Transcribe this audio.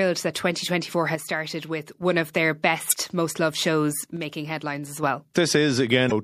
that 2024 has started with one of their best, most loved shows making headlines as well. This is, again, about